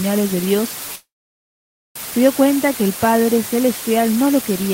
señales de Dios, se dio cuenta que el Padre Celestial no lo quería